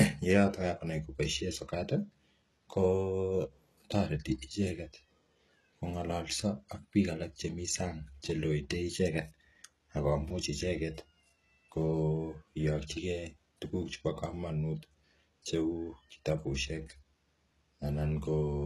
Ye yotok kakonai koboisie sokat, kotoreti icheket kongalalso ak biik alak che mii sang che loete icheket, akomuch icheket koyakchikey tuguk chebo komonut che kitabusiek anan ko